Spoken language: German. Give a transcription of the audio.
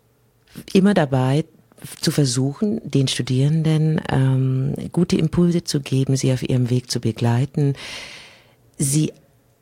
immer dabei, zu versuchen, den Studierenden ähm, gute Impulse zu geben, sie auf ihrem Weg zu begleiten, sie